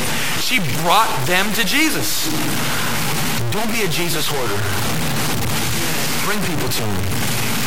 She brought them to Jesus. Don't be a Jesus hoarder. Bring people to Him.